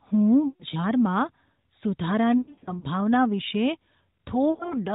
હું બજારમાં સુધારાની સંભાવના વિશે થોડો